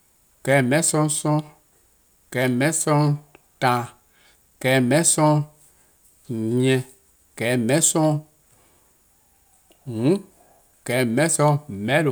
:kehehn' :meheh' 'sorn 'sororn', :kehehn' :meheh' 'sorn taan, :kehehn' :meheh' 'sorn nyieh, :kehehn' :meheh' 'sorn :mm', :kehehn' :meheh' 'sorn :meheh'lo:,